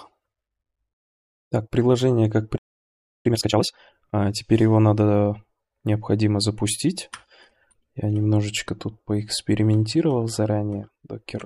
Так, приложение как пример скачалось. А теперь его надо необходимо запустить. Я немножечко тут поэкспериментировал заранее. Docker